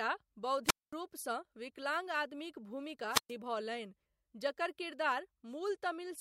बौद्धिक रूपसँ विकलांग आदमीक भूमिका निभौलनि, जकर किरदार मूल तमिल